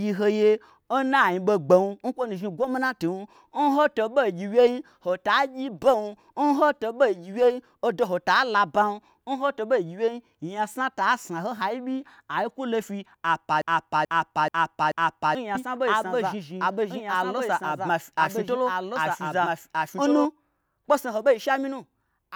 aiyihoye nna anyiɓogbem nkwonu zhni gwomnatim nhoto ɓei ngyiwyei hotagyibem nhoto ɓei ngyiwyei odo hota lo'abam nhoto ɓei ngyiwyei nyasna ta snaho nhai byi aikwu lofyi apabyei nyasna ɓei snaza aɓei zhni azhni nsa ai bma afnyitolo afyiza nnu kpesnu ho ɓei she'a myinu